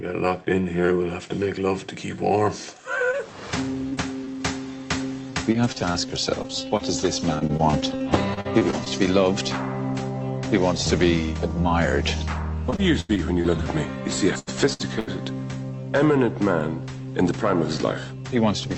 get locked in here. We'll have to make love to keep warm. we have to ask ourselves, what does this man want? He wants to be loved. He wants to be admired. What do you see when you look at me? You see a sophisticated, eminent man in the prime of his life. He wants to be